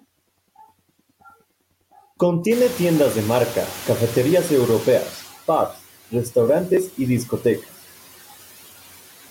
Contiene tiendas de marca, cafeterías europeas, pubs, restaurantes y discotecas.